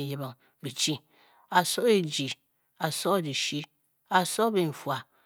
yibing bi chi, a so eji, a so dishi, a so binfua,